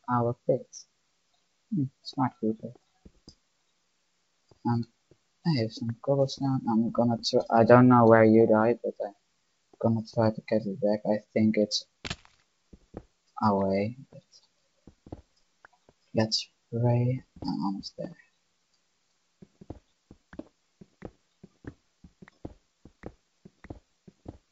our pit. Hmm, smart creeper. I have some cobblestone. I'm gonna. I don't know where you died, but I gonna try to get it back. I think it's away. But let's pray. I'm almost there.